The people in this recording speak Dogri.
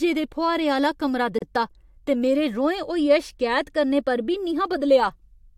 दे फुहारे आह्‌ला कमरा दित्ता ते मेरे रोहें होइयै शकैत करने पर बी निं हा बदलेआ ।